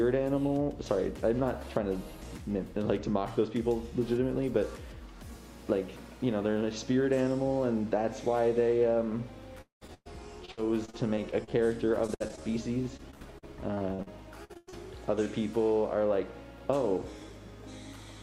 animal. Sorry, I'm not trying to like to mock those people legitimately, but like you know, they're a spirit animal, and that's why they um, chose to make a character of that species. Uh, other people are like, oh,